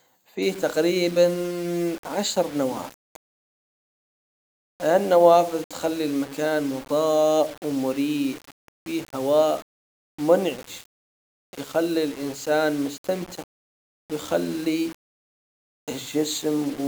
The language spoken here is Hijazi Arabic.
فيه تقريبًا عشر نوافذ هالنوافذ تخلي المكان مطاء ومريح وفيه هواء منعش يخلي الانسان مستمتع ويخلي الجسم